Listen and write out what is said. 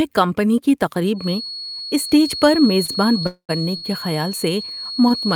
Company کی تقریب میں اسٹیج پر میزبان بننے کے خیال سے مطمئن نہیں ہوں۔